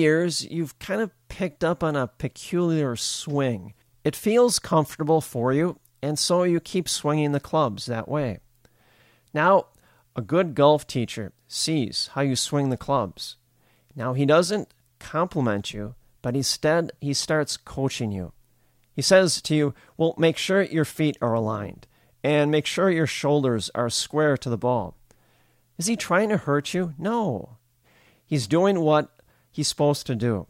years, you've kind of picked up on a peculiar swing. It feels comfortable for you, and so you keep swinging the clubs that way. Now, a good golf teacher sees how you swing the clubs. Now, he doesn't compliment you, but instead he starts coaching you. He says to you, Well, make sure your feet are aligned and make sure your shoulders are square to the ball. Is he trying to hurt you? No. He's doing what he's supposed to do,